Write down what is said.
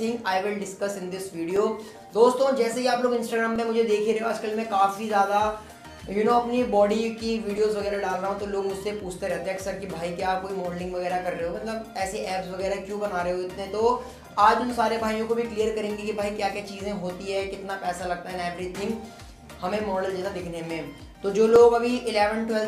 I will discuss in this video दोस्तों जैसे ही आप लोग इंस्टाग्राम में मुझे देख ही रहे हो आजकल मैं काफ़ी ज़्यादा यू नो अपनी बॉडी की वीडियोस वगैरह डाल रहा हूँ तो लोग मुझसे पूछते रहते हैं अक्सर कि भाई क्या आप कोई मॉडलिंग वगैरह कर रहे हो मतलब ऐसे ऐप्स वगैरह क्यों बना रहे हो इतने तो आज उन सारे भाइयों को भी क्लियर करेंगे कि भाई क्या क्या चीज़ें होती है कितना पैसा लगता है एवरीथिंग हमें मॉडल जैसा दिखने में तो जो लोग अभी इलेवन ट्वेल्थ